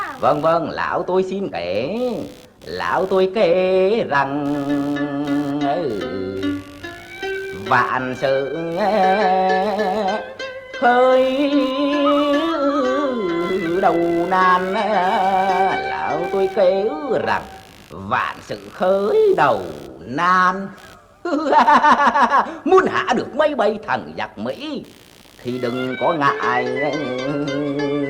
vâng vâng lão tôi xin kể lão tôi kể rằng ừ, vạn sự ừ, hơi đầu nan lão tôi kêu rằng vạn sự khởi đầu nan muốn hạ được mấy bay thần giặc mỹ thì đừng có ngại